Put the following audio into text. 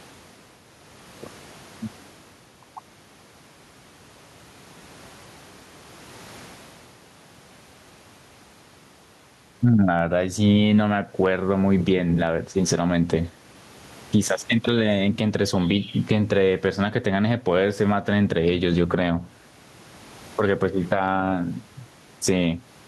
Mm, La verdad, ahí sí no me acuerdo muy bien, la verdad, sinceramente. Quizás entre, en que entre zombi- que entre personas que tengan ese poder se maten entre ellos, yo creo. Porque pues está, sí.